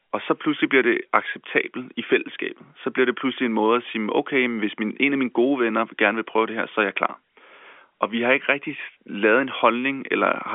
Og så pludselig bliver det acceptabelt i fællesskabet. Så bliver det pludselig en måde at sige, okay, hvis min, en af mine gode venner gerne vil prøve det her, så er jeg klar. Og vi har ikke rigtig lavet en holdning, eller har